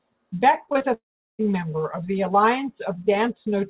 Beck was a member of the Alliance of Dance